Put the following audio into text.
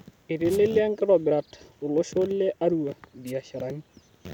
Eitelelia nkitobirat to losho le Arua mbiasharani